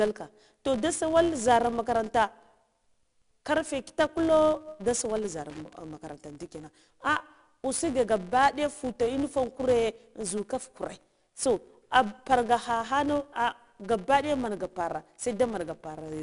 digalka toh da sawal zhara makaranta karfe kitakhulo da sawal zhara makaranta ndikina ah usuge gaba ɗaya futa uniform kure zhu kafe kure bo aparga kha hana ah gabba ɗaya manga para se da manga para